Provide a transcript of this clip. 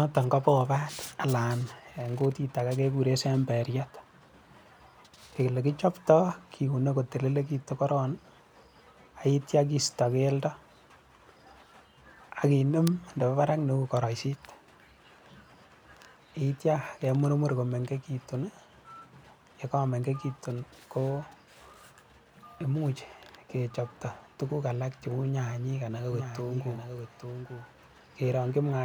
Noton ko bobat anan eng kutit age kekuren semberiet. Ole kichoptoi kiune kotililikitu koron, ye itio keisto keldo, akenem nebo barak neu koroisiet. Ye itio kemurmur ko mengekitun yekakumengekitun ko imuch kechopto tukuk alak cheu nyanyek anan ko kitunnguuk ke rongchi